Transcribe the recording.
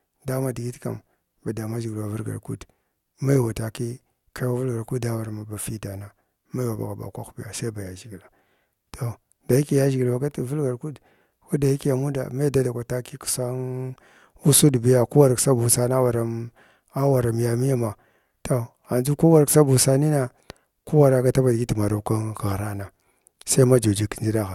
dama digil kan ba damanʒhgil wa vulgar kuud mai wa tukiyi kai wa vulgar kuud arawa ma ba fidana mai wa thv thig ɓakwahi sai ba yaʒhigil toh dayake yaʒhgil wa gatg vulgar kuud, lodeyake anuda mai dada kwatzkiya kisan an usudbiya kuwar kisa ba uussana awara anud anyamiyama a toh andʒu ko war ksa ba ussaina ko war gata ba digit marawa aghkghrana ʒai ma jujig kndʒidlagha